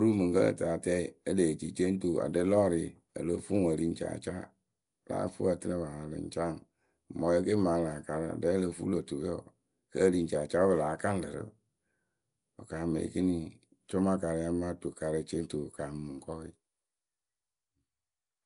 ru mɩŋkǝ́ ǝtǝ atɛ e lee ci ceŋtu adɛ lɔɔrɩ o lo fuu ŋwɨ ǝ lɨŋ ci acaa, paa ǝ fɨ wɨ ǝtɨnɨ paa ǝ lɨŋ caa ŋwɨ, mɔyǝ ke mɨŋ a laa karɨ aɖɛ o lo fuu lö tu pe wǝǝ kǝ́ ǝ lɨŋ ci a caa pɨ láa kaŋ lǝ̈ rɨ. wɨ kaamɨ ekini cɔma karǝyǝ amaa tukarɨ ceŋtuwǝ wɨ kaamɨ mɨŋkɔɔwe.